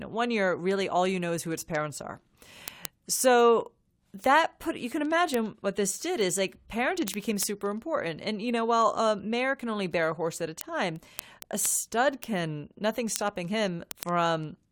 At one year, really, all you know is who its parents are. So that put you can imagine what this did is like parentage became super important. And you know, while a mare can only bear a horse at a time, a stud can. nothing stopping him from